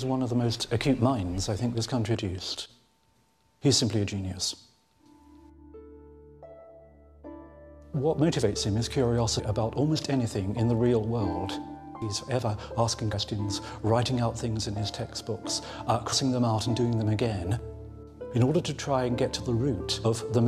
one of the most acute minds I think this country produced. He's simply a genius. What motivates him is curiosity about almost anything in the real world. He's ever asking questions, writing out things in his textbooks, uh, crossing them out and doing them again, in order to try and get to the root of the